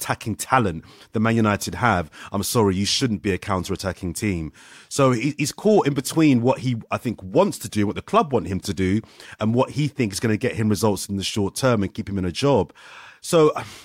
attacking talent that Man United have, I'm sorry, you shouldn't be a counter-attacking team. So he's caught in between what he I think wants to do, what the club want him to do, and what he thinks is going to get him results in the short term and keep him in a job. So